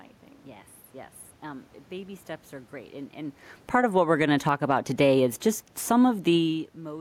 night thing. Yes, yes. Um, baby steps are great, and and part of what we're going to talk about today is just some of the most